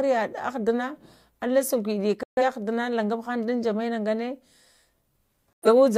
karə əehudu na, lah sheƙudi karaə ahduna luŋguf haŋ dan jammaina ŋgaŋə jawujahaŋ